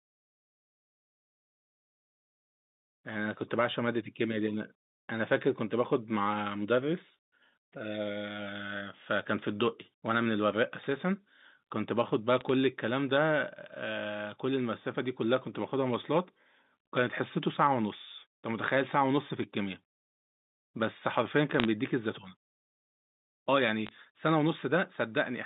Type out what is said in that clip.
يعني انا كنت بعشق مادة الكيمياء دي انا أنا فاكر كنت باخد مع مدرس آه فكان في الدقي وانا من الوراق اساسا كنت باخد بقى كل الكلام ده آه كل المسافة دي كلها كنت باخدها مواصلات وكانت حصته ساعة ونص انت متخيل ساعة ونص في الكيمياء بس حرفيا كان بيديك الزتونه اه يعني سنه ونص ده صدقني